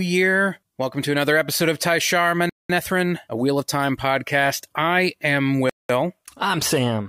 Year. Welcome to another episode of Tai'shar Manetheren, a Wheel of Time podcast. I am Will. I'm Sam.